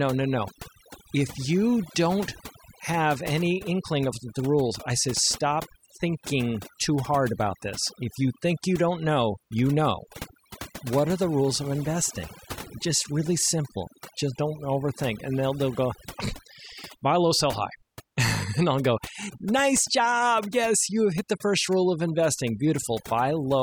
no, no, no. If you don't have any inkling of the rules, I said, stop thinking too hard about this. If you think you don't know, you know. What are the rules of investing? Just really simple. Just don't overthink. And they'll, they'll go, buy low, sell high. and I'll go, nice job. Yes, you have hit the first rule of investing. Beautiful. Buy